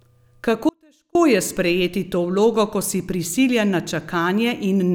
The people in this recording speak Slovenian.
Kako je sprejeti to vlogo, ko si prisiljen na čakanje in